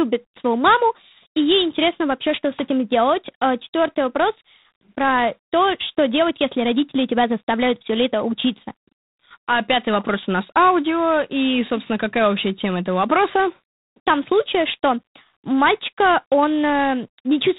любит свою маму, и ей интересно вообще, что с этим делать. А, Четвертый вопрос про то, что делать, если родители тебя заставляют все лето учиться. А пятый вопрос у нас аудио, и, собственно, какая вообще тема этого вопроса? Там случай, что мальчика, он э, не чувствует